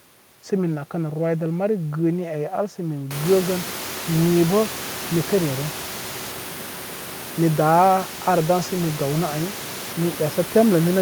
sə mə nakənə roydəl mari gəni ay al sə min gəgən mibə mikə reren mida ar daysə mi gawnə ay me zesə temlə mini